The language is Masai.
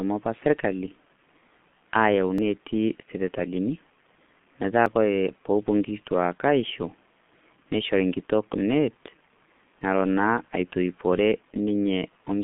apa sirkali ayau neti sipitalini metaa kore pepuo nkituak aisho neishori nkitok net nalo naa aitoipore ninye